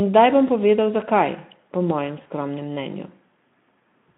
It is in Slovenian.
In zdaj bom povedal, zakaj, po mojem skromnem mnenju.